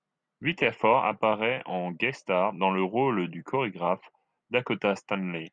Whit Hertford apparaît en guest star dans le rôle du chorégraphe Dakota Stanley.